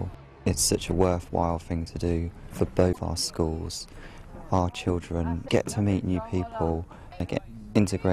It's such a worthwhile thing to do for both our schools. Our children get to meet new people, they get integrated.